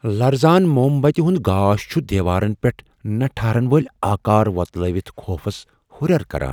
لرزان موم بتہِ ہُند گاش چُھ دیوارن پیٹھ نہ ٹھہرن وٲلۍ آکار وۄتلٲوتھ خوفس ہُریر کران۔